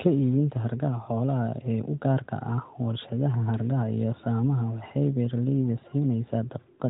Ka iibinta hargaha xoolaha ee u gaarka ah warshadaha hargaha iyo saamaha, waxay beeralayda siinaysaa dakhli